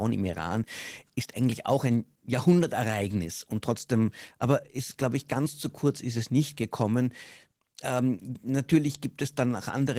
im Iran ist eigentlich auch ein Jahrhundertereignis und trotzdem, aber ist, glaube ich, ganz zu kurz ist es nicht gekommen. Ähm, natürlich gibt es dann auch andere,